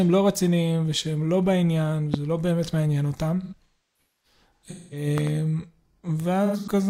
לא רציניים, ושהם לא בעניין, וזה לא באמת מעניין אותם. Uh, ואז הוא כזה,